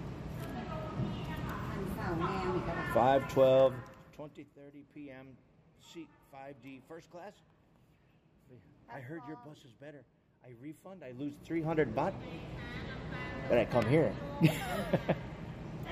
5 12 20 30 p.m. seat 5D first class I heard your bus is better. I refund, I lose 300 baht, but I come here.